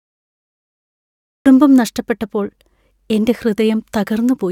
കുടുംബം നഷ്ടപ്പെട്ടപ്പോൾ എന്‍റെ ഹൃദയം തകർന്നുപോയി